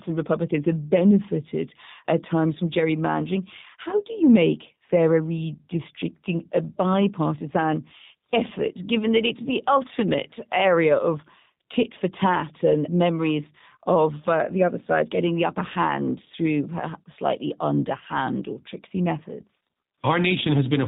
and Republicans have benefited at times from gerrymandering. How do you make fairer redistricting a bipartisan effort, given that it's the ultimate area of tit for tat and memories of uh, the other side getting the upper hand through slightly underhand or tricksy methods? Our nation has been